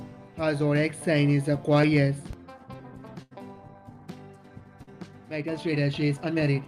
Her zodiac sign is Aquarius. straight as she is unmarried.